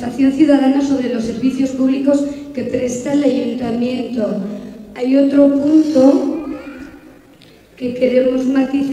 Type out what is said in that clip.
ciudadana sobre los servicios públicos que presta el ayuntamiento. Hay otro punto que queremos matizar